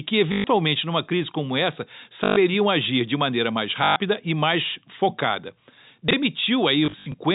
que, eventualmente, numa crise como essa, saberiam agir de maneira mais rápida e mais focada demitiu aí 50,